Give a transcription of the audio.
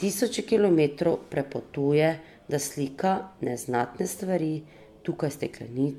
tisoče kilometrov prepotuje, da slika neznatne stvari, tukaj steklenico,